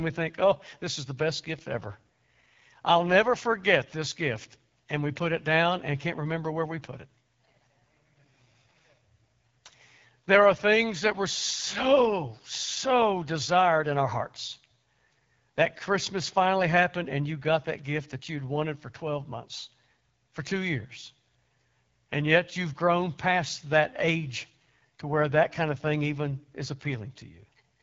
we think, oh, this is the best gift ever. I'll never forget this gift and we put it down and can't remember where we put it. There are things that were so, so desired in our hearts. That Christmas finally happened, and you got that gift that you'd wanted for 12 months, for two years. And yet you've grown past that age to where that kind of thing even is appealing to you.